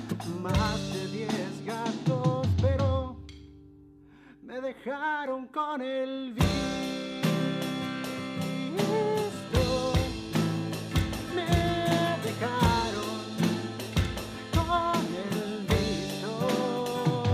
más de diez gatos, pero me dejaron con el vino.